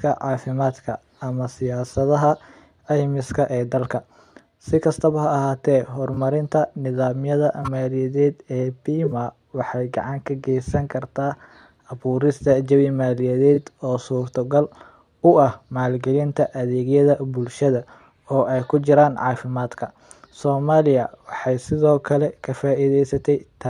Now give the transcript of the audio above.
cafimaadka ama siyasadaha ceymiska ee dalka, waxeey gacan ka geesan karta abuurista jawi maaliyadeed u ah maal galin adeegyada bulshada oo aay kujiraan cafimaadka, somaliya waxeey sido kale ka faideeste.